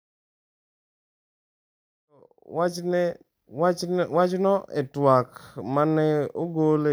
Jatelo owacho wachno e twak ma ne ogol